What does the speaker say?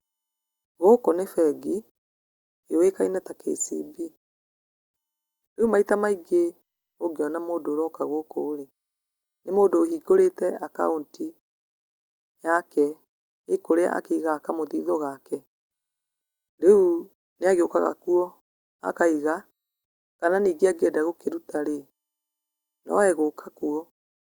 Gũkũ nĩ bengi, yũyĩkaine ta KCB, rĩu maita maingĩ ũngĩona mũndũ ũroka gũkũ rĩ, nĩ mũndũ ũhingũrĩte akaunti yake, ĩkũrĩa akĩigaga kamũthitho gake, rĩu nĩagĩokaga kuo akaiga, kuna ningĩ angĩenda gũkĩruta rĩ, noegũka kuo,